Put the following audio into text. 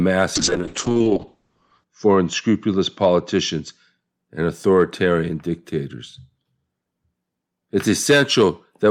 masses and a tool for unscrupulous politicians and authoritarian dictators. It's essential that